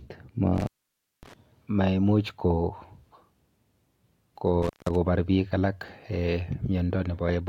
ko maimuch kotakobar biik alak miondo nebo